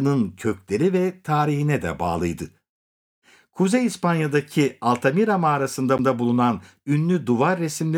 kökleri ve tarihine de bağlıydı. Kuzey İspanya'daki Altamira mağarasında bulunan ünlü duvar resimleri